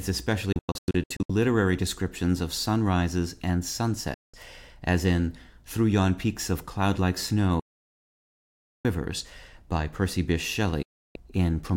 especially well suited to literary descriptions of sunrises and sunsets, as in Through yon peaks of cloud like snow quivers by Percy Bysshe Shelley in